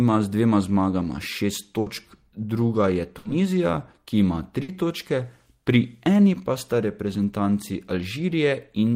ima z dvema zmagama šest točk, druga je Tunizija, ki ima tri točke, pri eni pa sta reprezentanci Alžirije in